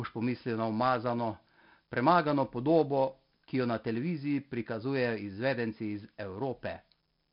boš pomislil na umazano, premagano podobo, ki jo na televiziji prikazujejo izvedenci iz Evrope,